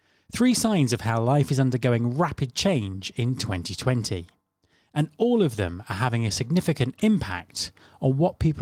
Three signs of how life is undergoing rapid change in 2020. And all of them are having a significant impact on what people